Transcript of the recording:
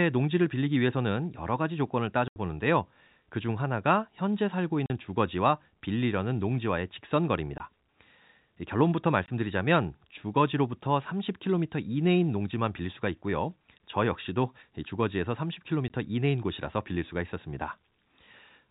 농지를 빌리기 위해서는 여러 가지 조건을 따져보는데요. 그 중 하나가 현재 살고 있는 주거지와 빌리려는 농지와의 직선거리입니다. 결론부터 말씀드리자면 주거지로부터 30km 이내인 농지만 빌릴 수가 있고요. 저 역시도 주거지에서 30km 이내인 곳이라서 빌릴 수가 있었습니다.